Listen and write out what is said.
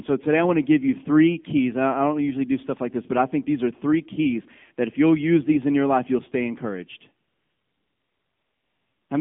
so today I want to give you three keys. I don't usually do stuff like this, but I think these are three keys that if you'll use these in your life, you'll stay encouraged. How